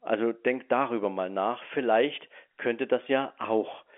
Also denk darüber mal nach. Vielleicht könnte das ja auch